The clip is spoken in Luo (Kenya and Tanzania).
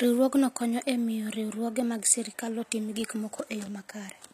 Riwruogno konyo e miyo riwruoge mag sirkal otim gik moko e yo makare.